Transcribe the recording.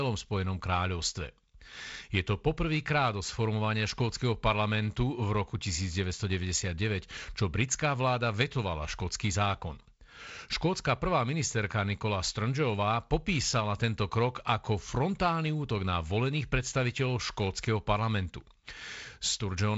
celom Spojenom kráľovstve. Je to poprvýkrát od sformovanie škótskeho parlamentu v roku 1999, čo britská vláda vetovala škótsky zákon. Škótska prvá ministerka Nikola Strnžová popísala tento krok ako frontálny útok na volených predstaviteľov škótskeho parlamentu. Sturgeonová